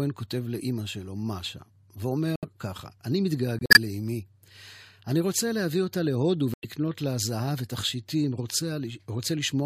כותב לאימא שלו, משה, ואומר ככה, אני מתגעגע לאימי. אני רוצה להביא אותה להודו ולקנות לה זהב ותכשיטים, רוצה, רוצה לשמוע